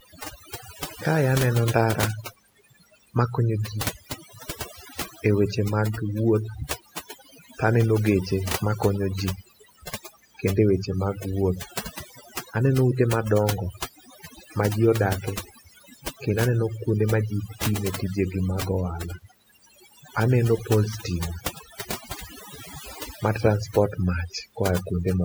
Kae aneno ndara makonyo jii e weche mag wuoth. Aneno geche makonyo jii kendo eweche mag wuoth , aneno ute madongo ma jii odake kendo aneno kuonde ma jii time tijegi mag ohala . Aneno pole stima ma transport mach koa kuonde